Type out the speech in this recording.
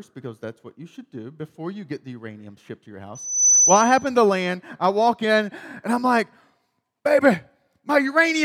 because that's what you should do before you get the uranium shipped to your house. Well, I happen to land, I walk in, and I'm like, baby, my uranium